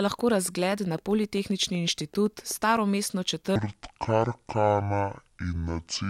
lahko razgled na politehnični inštitut, staro mestno četrt Kar Kana in na